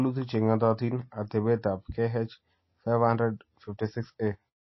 walutik che ng'atootin: atebeetap KH500-56A